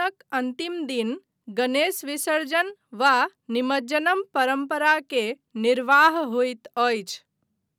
अन्तिम दिन गणेश विसर्जन वा निमज्जनम परम्परा के निर्वाह होइत अछि।